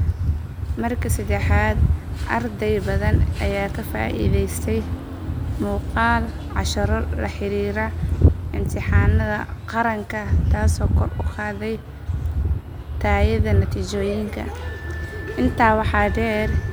Marka saddexaad, arday badan ayaa ka faa’iidaystay muuqaal casharro la xiriira imtixaanada qaranka taasoo kor u qaaday tayada natiijooyinka. Intaa waxaa dheer,